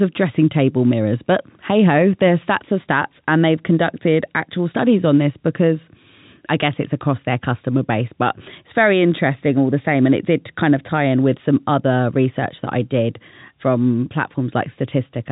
of dressing table mirrors. But hey ho, their stats are stats, and they've conducted actual studies on this because I guess it's across their customer base. But it's very interesting all the same. And it did kind of tie in with some other research that I did from platforms like Statistica.